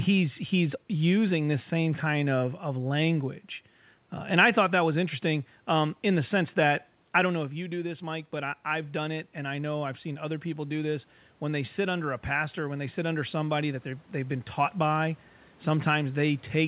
he's, he's using this same kind of, of language. Uh, and I thought that was interesting um, in the sense that I don't know if you do this, Mike, but I, have done it, and I know I've seen other people do this when they sit under a pastor, when they sit under somebody that they they've been taught by. Sometimes they take